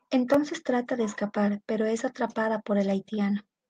entonces trata de escapar pero es atrapada por el haitiano.